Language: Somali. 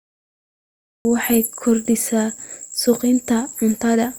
waxay kordhisaa sugnaanta cuntada.